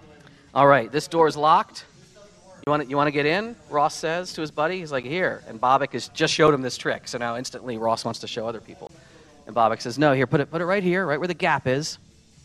All right, this door is locked. You want to, you get in? Ross says to his buddy. He's like, here. And Babak has just showed him this trick. So now instantly Ross wants to show other people. And Babak says, no, here, put it, put it right here, right where the gap is.